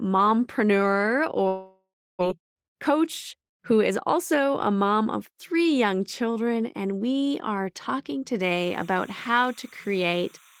mompreneur or a coach who is also a mom of three young children. And we are talking today about how to create